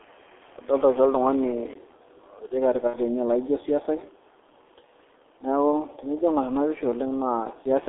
nadolta aisho oltung'ani otii katikati enye laijo osiasai, neeku tenijo aing'or enapisha oleng' na siasa